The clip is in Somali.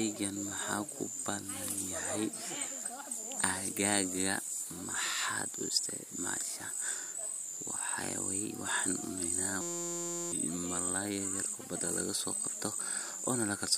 Waxa waye waxan malay oo bada lagaso qabto oona